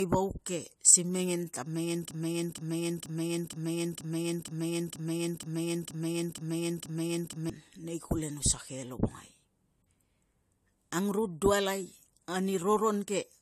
vauk ke si mengen ta mengen ke nei kulensua ke e lovongai. Angrudualai ani roron ke